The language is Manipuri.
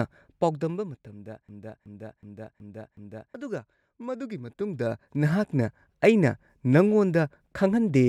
ꯄꯥꯎꯗꯝꯕ ꯃꯇꯝꯗ ꯑꯗꯨꯒ ꯃꯗꯨꯒꯤ ꯃꯇꯨꯡꯗ ꯅꯍꯥꯛꯅ ꯑꯩꯅ ꯅꯉꯣꯟꯗ ꯈꯪꯍꯟꯗꯦ